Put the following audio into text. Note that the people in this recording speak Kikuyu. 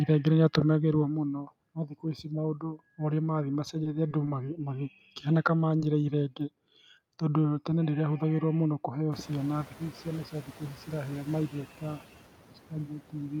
irenge nĩ rĩatũmagĩrũo mũno no thikũ ici ũrĩa maũndũ ũrĩa marathiĩ macenjetie andũ makĩhana ta manyira irenge tondũ tene nĩ rĩatũmagĩrũo mũno kũheo ciana. Thikũ ici ciana cia thikũ ici ciraheo mairio ta spaghetti ũguo